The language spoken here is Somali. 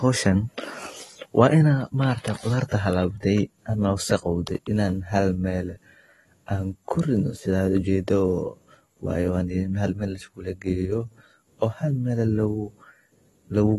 howshan waan inaan maargta qudharta halaawde aan wasaqowde inaan hal meel eh aan kuridno sidhaad ujeedo wayo hal meel liskulageyo oo hal meel ehe lagugubo